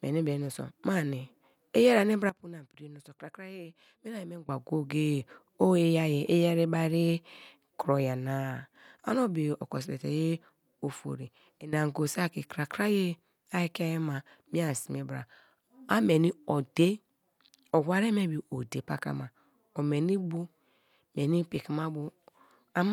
weni beeso maani i ere ani bara pono an pri ye menso krakraye mini ai mengba go-go ye o iyai iyeri i bwa kro nyana-a ani o be ye oko sme te ye ofori i an go saki krakraye ai ekei ma miean sme bra, a meni ode o wari me bio octe pakama, o